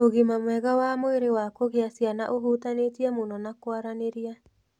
Ũgima mwega wa mwĩrĩ wa kugĩa ciana ũhutanĩtie mũno na kwaranĩria.